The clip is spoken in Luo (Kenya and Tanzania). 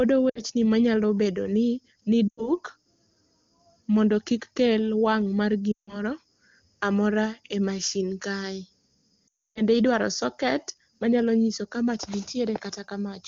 godo wechni manyalo bedo ni niduk, mondo kik kel wang' mar gimoro amora e machine kae. Bende idwaro socket manyalo nyiso ka mach nitiere kata mach